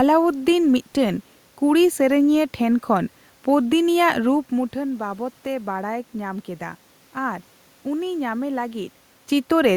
ᱟᱞᱟᱣᱩᱫᱫᱤᱱ ᱢᱤᱫᱴᱮᱱ ᱠᱩᱲᱤ ᱥᱮᱨᱮᱧᱤᱭᱟᱹ ᱴᱷᱮᱱ ᱠᱷᱚᱱ ᱯᱚᱫᱢᱤᱱᱤᱭᱟᱜ ᱨᱩᱯᱼᱢᱩᱴᱷᱟᱹᱱ ᱵᱟᱵᱚᱛᱮ ᱵᱟᱰᱟᱭ ᱧᱟᱢ ᱠᱮᱫᱟ ᱟᱨ ᱩᱱᱤ ᱧᱟᱢᱮ ᱞᱟᱹᱜᱤᱫ ᱪᱤᱛᱳᱨ ᱮ